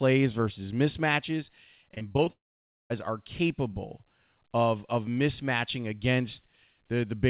plays versus mismatches. And both are capable of, of mismatching against the, the